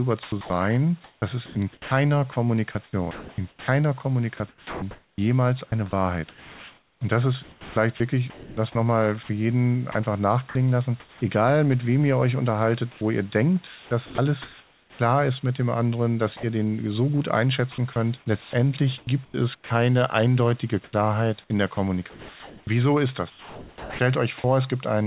zu sein, dass es in keiner Kommunikation, in keiner Kommunikation jemals eine Wahrheit gibt. Und das ist vielleicht wirklich das nochmal für jeden einfach nachklingen lassen. Egal mit wem ihr euch unterhaltet, wo ihr denkt, dass alles klar ist mit dem anderen, dass ihr den so gut einschätzen könnt. Letztendlich gibt es keine eindeutige Klarheit in der Kommunikation. Wieso ist das so? Also stellt euch vor, es gibt einen